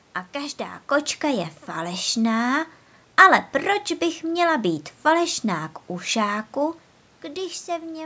a každá kočka je falešná, ale proč bych měla být falešná k ušáku, když se v něm